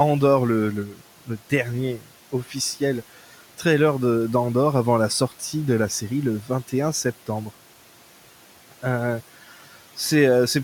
Andor, le, dernier officiel trailer d'Andorre avant la sortie de la série le 21 septembre. Euh, euh, c'est